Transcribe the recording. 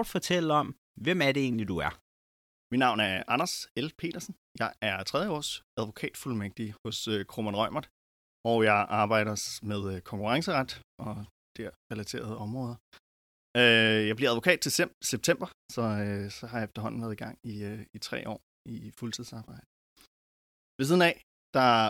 fortælle om, hvem er det egentlig, du er? Mit navn er Anders L. Petersen. Jeg er tredje års advokatfuldmægtig hos øh, Krummer'n Rømert, og jeg arbejder med øh, konkurrenceret og der relaterede områder. Øh, jeg bliver advokat til sem- september, så, øh, så har jeg efterhånden været i gang i, øh, i tre år i fuldtidsarbejde. Ved siden af, der